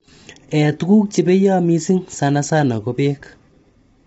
Eeeh tuguk che peya missing, sanasana ko peek